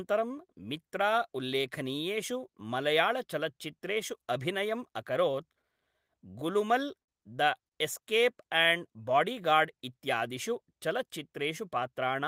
मित्रा उल्लेखनीयषु मलयाळचलच्चित्रेषु अभिनयम् अकरोत्, Gulumal the escape and bodyguard इत्यादिषु चलच्चित्रेषु पात्राणां